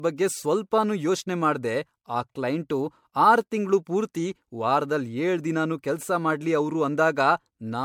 ಬಗ್ಗೆ ಸ್ವಲ್ಪನೂ ಯೋಚ್ನೆ ಮಾಡ್ದೇ, ಆ ಕ್ಲೈಂಟು, ಆರ್ ತಿಂಗ್ಳು ಪೂರ್ತಿ ವಾರ್ದಲ್ ಏಳ್ ದಿನನೂ ಕೆಲ್ಸ ಮಾಡ್ಲಿ ಅವ್ರು ಅಂದಾಗ